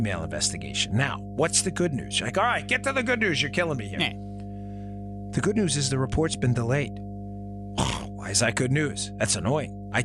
email investigation. Now, what's the good news? You're like, all right, get to the good news. You're killing me here. Nah. The good news is the report's been delayed. Why is that good news? That's annoying. I